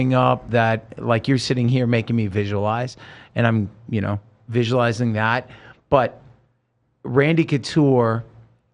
up that like you're sitting here making me visualize, and I'm you know visualizing that, but Randy Couture.